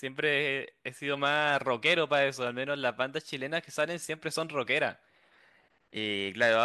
siempre he, he sido más rockero para eso, al menos las bandas chilenas que salen siempre son rockeras. Y claro,